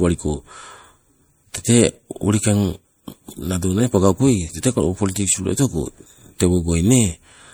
pakuwaliko, tete ulikang nado nee teteka ule o politiks otoko teng